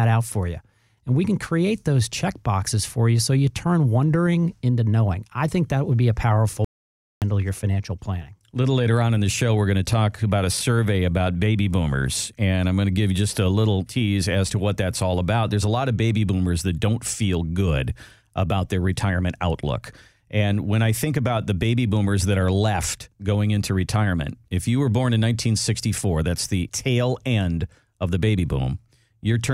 out for you. And we can create those check boxes for you so you turn wondering into knowing. I think that would be a powerful handle your financial planning little later on in the show, we're going to talk about a survey about baby boomers. And I'm going to give you just a little tease as to what that's all about. There's a lot of baby boomers that don't feel good about their retirement outlook. And when I think about the baby boomers that are left going into retirement, if you were born in 1964, that's the tail end of the baby boom, you're turning